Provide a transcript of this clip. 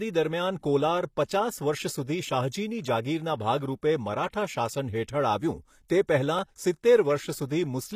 દરમિયાન કોલાર પચાસ વર્ષ સુધી શાહજીની જાગીરના ભાગરૂપે મરાઠા શાસન હેઠળ આવ્યું તે પહેલા સિત્તેર વર્ષ સુધી